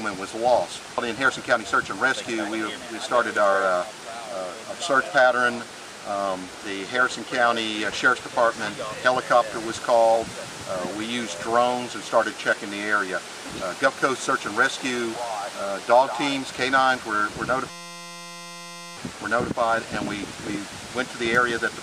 and was lost. In Harrison County Search and Rescue, we, we started our uh, uh, search pattern um, the Harrison County uh, Sheriff's Department helicopter was called. Uh, we used drones and started checking the area. Uh, Gulf Coast Search and Rescue uh, dog teams, canines were, were notified, were notified, and we, we went to the area that the